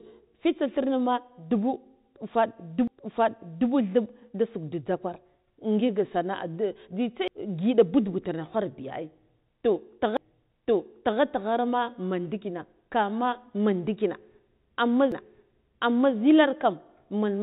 fitsa thirma dubu ufaɗ dubu dhilb da sukda jzakwara ngik sana'a da nzitsa ngiɗa but butena ghwar biya ai toh tagha ta gher ma man dikina ka ma man dikina amma zhilarakam man